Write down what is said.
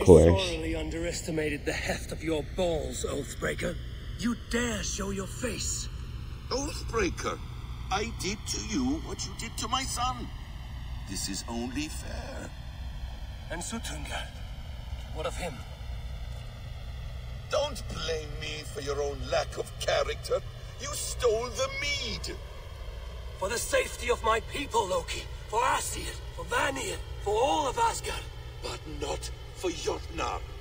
course. I underestimated the heft of your balls, Oathbreaker. You dare show your face? Oathbreaker, I did to you what you did to my son. This is only fair. And Suttungr, what of him? Don't blame me for your own lack of character. You stole the mead. For the safety of my people, Loki. For Aesir, for Vanir, for all of Asgard. But not for Jotnar.